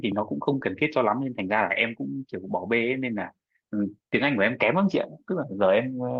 thì nó cũng không cần thiết cho lắm nên thành ra là em cũng kiểu bỏ bê ấy, nên là ừ, tiếng Anh của em kém lắm chị ạ tức là giờ em ờ,